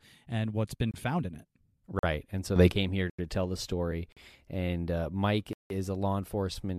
and what's been found in it. Right, and so they came here to tell the story. And uh, Mike is a law enforcement